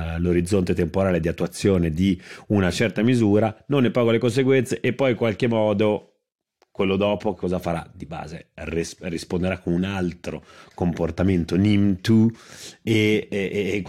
l'orizzonte temporale di attuazione di una certa misura, non ne pago le conseguenze e poi in qualche modo quello dopo cosa farà? Di base ris- risponderà con un altro comportamento NIM2 e, e, e, in